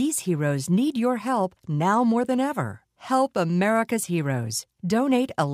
These heroes need your help now more than ever. Help America's heroes. Donate